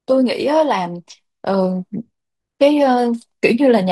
tôi nghĩ á là ừ, cái ờ, kiểu như là nhà